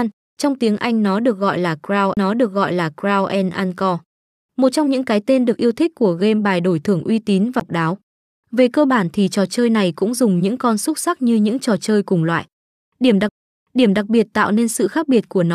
trong tiếng Anh nó được gọi là Crown and Anchor. Một trong những cái tên được yêu thích của game bài đổi thưởng uy tín và độc đáo. Về cơ bản thì trò chơi này cũng dùng những con xúc sắc như những trò chơi cùng loại. Điểm đặc biệt tạo nên sự khác biệt của nó